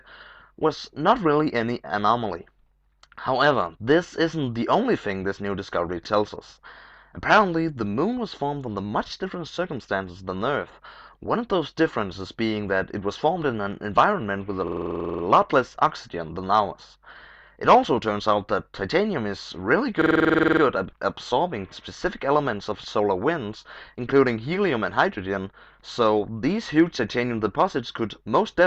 was not really any anomaly. However, this isn't the only thing this new discovery tells us. Apparently, the moon was formed under much different circumstances than Earth, one of those differences being that it was formed in an environment with a lot less oxygen than ours. It also turns out that titanium is really good at absorbing specific elements of solar winds, including helium and hydrogen, so these huge titanium deposits could most